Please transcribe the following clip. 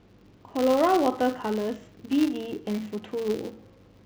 Colora Water Colours B D and Futuro